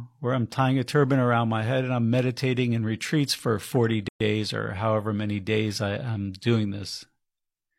where I'm tying a turban around my head and I'm meditating in retreats for 40 days or however many days I, I'm doing this.